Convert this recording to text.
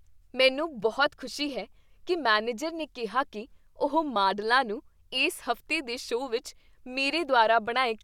ਮੈਨੂੰ ਬਹੁਤ ਖੁਸ਼ੀ ਹੈ ਕੀ ਮੈਨੇਜਰ ਨੇ ਕਿਹਾ ਕੀ ਉਹ ਮਾਡਲਾਂ ਨੂੰ ਇਸ ਹਫ਼ਤੇ ਦੇ ਸ਼ੋਅ ਵਿੱਚ ਮੇਰੇ ਦੁਆਰਾ ਬਣਾਏ